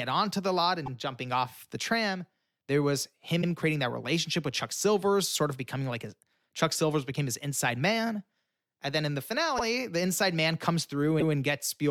onto the lot and jumping off the tram. There was him creating that relationship with Chuck Silvers, sort of becoming like his Chuck Silvers became his inside man. And then in the finale, the inside man comes through and gets